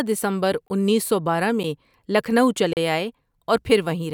دسمبرانیس سو بارہ میں لکھنؤ چلے آئے اور پھروہیں